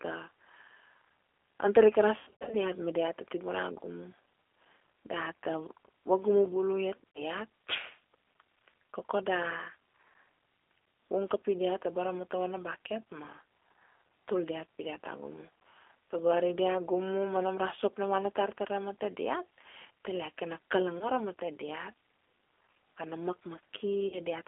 antar ika ra sop ta diat ma dia ta ti tibuna na gumu, data vagumu bulu diat, koko da vung kapi diat abara ma ta vana bucket ma tul diat pi dia ta gumu. Tago ari dia gumu ma nam ra sop na vana tar ta ra mate diat, teleke na kalangar ra mate diat, ba na makmaki diat